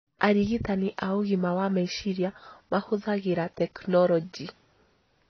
Arigitani a ũgima wa meciria mahũthagĩra tekinoronjĩ,